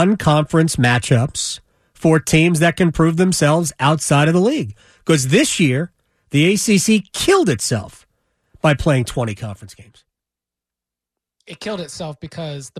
non-conference matchups for teams that can prove themselves outside of the league? Because this year, the ACC killed itself by playing 20 conference games it killed itself because the